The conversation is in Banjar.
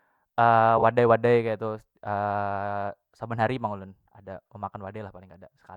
wadai- wadai keitu saban hari pang ulun ada memakan wadai lah paling kada sekali